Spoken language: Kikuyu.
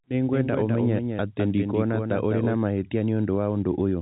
Nĩ ngwenda ũmenye atĩ ndikwona ta ũrĩ na mahĩtia nĩ ũndũ wa ũndũ ũyũ